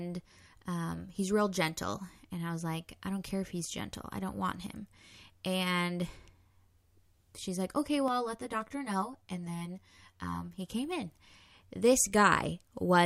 um, he's real gentle. And I was like, I don't care if he's gentle. I don't want him. And she's like, okay, well, I'll let the doctor know. And then um, he came in. This guy was